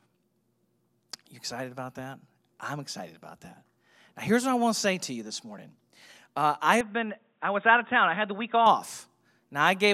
You excited about that? I'm excited about that. Now, here's what I want to say to you this morning. Uh, I've been, I was out of town. I had the week off. Now, I gave